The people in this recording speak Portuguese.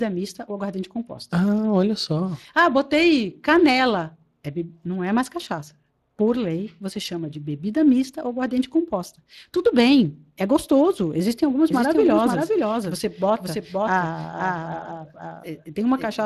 mista ou aguardente composta. Ah, olha só. Ah, botei canela. É be... Não é mais cachaça por lei, você chama de bebida mista ou aguardente composta. Tudo bem, é gostoso. Existem algumas maravilhosas que você bota a, a, a, eh, tem uma cachaça